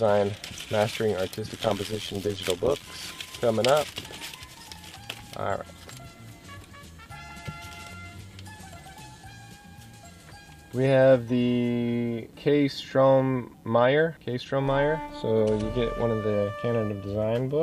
Design Mastering Artistic Composition digital books coming up. All right. We have the K. Strohmeyer. K. Strohmeyer. So you get one of the Canon of Design